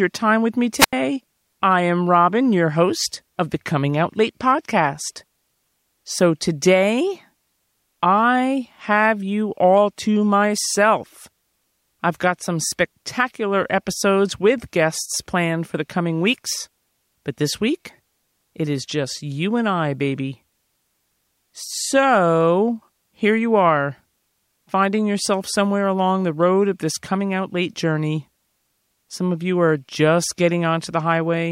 your time with me today. I am Robin, your host of the Coming Out Late podcast. So today, I have you all to myself. I've got some spectacular episodes with guests planned for the coming weeks, but this week, it is just you and I, baby. So here you are finding yourself somewhere along the road of this coming out late journey. Some of you are just getting onto the highway.